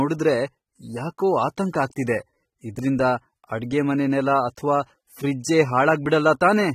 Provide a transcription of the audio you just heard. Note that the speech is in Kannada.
ನೋಡ್ದ್ರೆ ಯಾಕೋ ಆತಂಕ ಆಗ್ತಿದೆ, ಇದ್ರಿಂದ ಅಡ್ಗೆಮನೆ ನೆಲ ಅಥ್ವಾ ಫ್ರಿಜ್ಜೇ ಹಾಳಾಗ್ಬಿಡಲ್ಲ ತಾನೇ?!